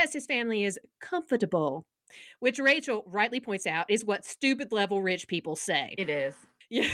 says his family is comfortable, which Rachel rightly points out is what stupid level rich people say. It is. Yeah.